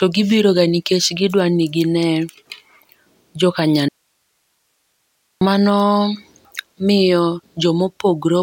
to gi biro ga nikech gi dwa ni gi ne jokanyanam mano miyo jo mo opogre